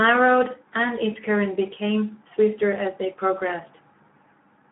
narrowed and its current became swifter as they progressed.